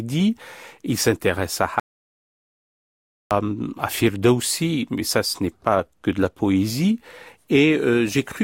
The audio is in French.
dit. Il s'intéresse à à Firdausi, mais ça, ce n'est pas que de la poésie. Et euh, j'ai cru